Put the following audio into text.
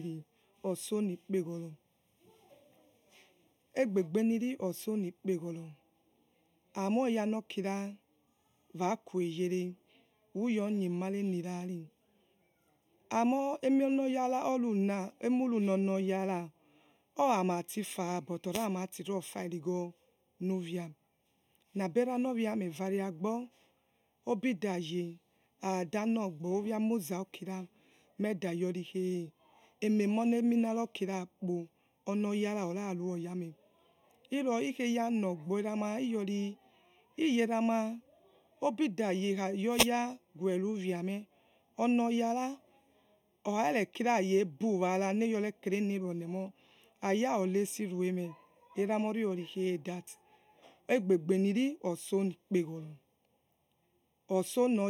esonikpeghoro efbebeniri eso nikpegoro amoioyanokira wakueyere uyor nimarenivare amoemi on oyara oruna emurunonoyara orami fa but ovarati nofa irigho mevia nabi eranóniamevareagbo abrida ye akhada nogbo ovihamuza rukira meda yorikhe emiemi onemirra okira kpo onoyara oraruo yame okkavere kira aya cebywars mejorekene nenio memon anger alwaysi riemen erano neoyo es that egbebeniri otso nikpeghoro otsonowya